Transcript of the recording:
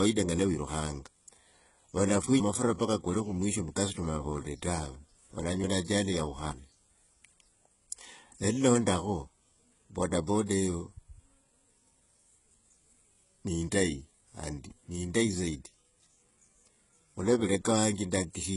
kawaida nga ni wirukhanga, olafwinya mafura mpaka kole khu mwisho mwa customer avolre tawe, olanyola ajali yaukhane. Elilondakho bodaboda eyo ni indayi khandi ni indayi zaidi. Khu lwo vuleka wanje ndakikishanja